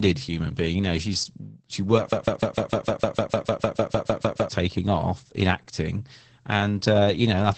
human being. You know, she's she worked taking off in acting, and uh, you know, I